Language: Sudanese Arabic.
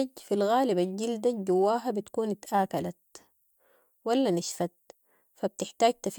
في الغالب الجلدة الجواها بتكون اتاكلت ولا نشفت، فبتحتاج